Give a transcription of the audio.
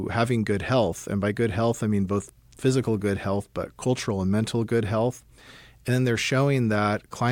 having good health. And by good health, I mean both physical good health, but cultural and mental good health. And then they're showing that climate